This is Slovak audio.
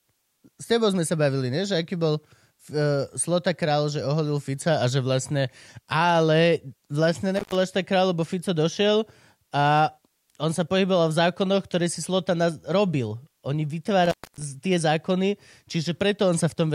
S tebou sme sa bavili, nie? Že aký bol uh, Slota e, král, že oholil Fica a že vlastne, ale vlastne nebol až tak král, lebo Fico došiel a on sa pohyboval v zákonoch, ktoré si Slota naz- robil. Oni vytvárali z- tie zákony, čiže preto on sa v tom